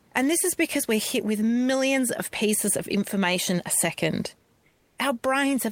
And this is because we're hit with millions of pieces of information a second. Our brains have